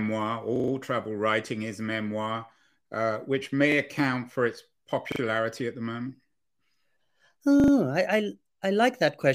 memoir, all travel writing is memoir, uh, which may account for its popularity at the moment? Oh, I, I, I like that